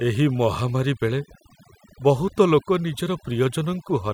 ଏହି ମହାମାରୀ ବେଳେ ବହୁତ ଲୋକ ନିଜର ପ୍ରିୟଜନଙ୍କୁ